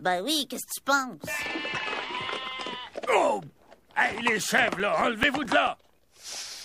Ben oui, qu'est-ce que tu penses? Oh! Hey, les chèvres, là! Enlevez-vous de là!